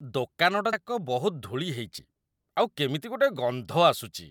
ଦୋକାନଟାଯାକ ବହୁତ ଧୂଳି ହେଇଚି ଆଉ କେମିତି ଗୋଟେ ଗନ୍ଧ ଆସୁଚି ।